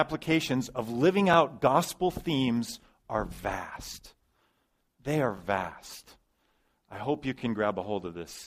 applications of living out gospel themes are vast. They are vast. I hope you can grab a hold of this